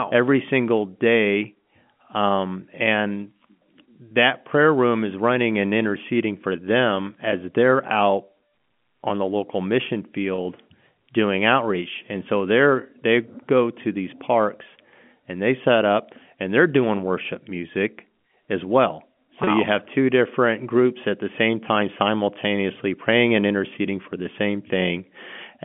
Every single day. Um, and that prayer room is running and interceding for them as they're out on the local mission field doing outreach. And so they're, they go to these parks and they set up and they're doing worship music as well. So wow. you have two different groups at the same time simultaneously praying and interceding for the same thing.